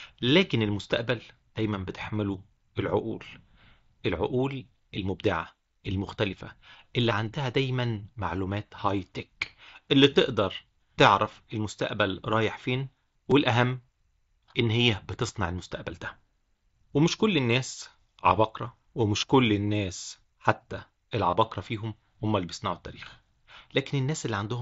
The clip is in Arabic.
لكن المستقبل دايما بتحمله العقول العقول المبدعة المختلفة اللي عندها دايما معلومات هاي تك اللي تقدر تعرف المستقبل رايح فين والأهم إن هي بتصنع المستقبل ده ومش كل الناس عباقرة ومش كل الناس حتى العباقرة فيهم هم اللي بيصنعوا التاريخ لكن الناس اللي عندهم